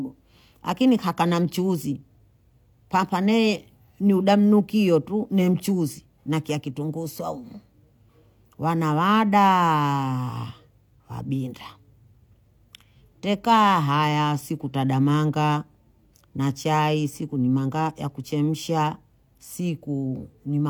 lakini hakana mchuuzi papane niudamnukio tu ni mchuzi nakia kitunguu swaumu wana waadaaaa kabinda teka hayaa siku tadamnga na chai, siku ni manga yakuchemsha siku ni